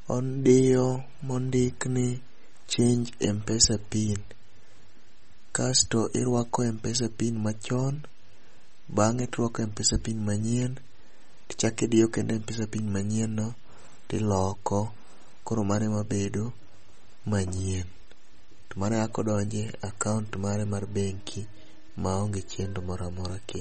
odiyo mondik ni change mpesa pin, kasto irwako mpesa pin machon bang'e tok mpesa pin manyien ichaki diyo kendo mpesa pin manyien no tiloko. Koro mano e ma bedo manyien mane kako donje akaunt mara mar bengi maonge chendo moramora kendo.